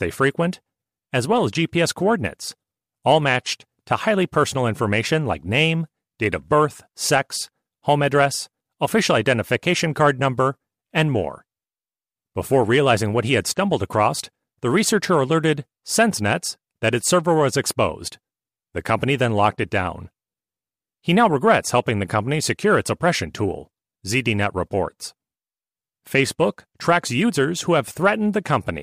they frequent as well as GPS coordinates, all matched to highly personal information like name, date of birth, sex, home address, official identification card number, and more. Before realizing what he had stumbled across, the researcher alerted SenseNets that its server was exposed. The company then locked it down. He now regrets helping the company secure its oppression tool, ZDNet reports. Facebook tracks users who have threatened the company